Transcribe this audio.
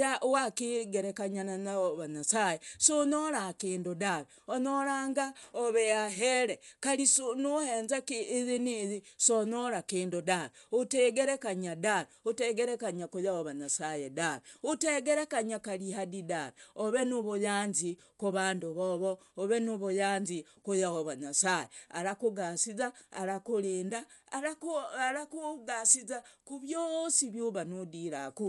wakegerekanya na yahova nyasaye si unyora kindu dave. Onyoranga ove ahere, kari nohenza hiyi niyi si unyora kindu dave. Otegerekanya dave, otegerekanya ku yahova nyasaye dave, otegerekanya kari hadi dave. Ove nuvuyanzi kuvandu vovo, ove nuvuyanzi ku yahova nyasaye, arakugasiza, arakurinda. Arakugasiza ku vyosi vyuva nudiraku